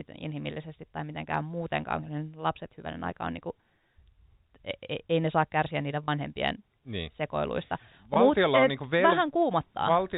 miten, inhimillisesti tai mitenkään muutenkaan, kun lapset hyvänen aikaa on niin kuin, ei, e, ei ne saa kärsiä niiden vanhempien niin. sekoiluista. Valtiolla Mut, on niin vel... Vähän kuumattaa. Valtiolla